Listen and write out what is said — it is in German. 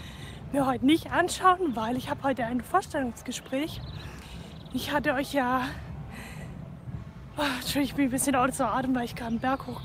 mir heute nicht anschauen, weil ich habe heute ein Vorstellungsgespräch. Ich hatte euch ja... Oh, Entschuldigung, ich bin ein bisschen aus dem Atem, weil ich gerade einen Berg